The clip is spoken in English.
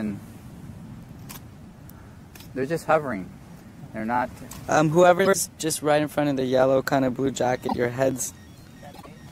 They're just hovering. They're not. Um, whoever's just right in front of the yellow kind of blue jacket, your head's.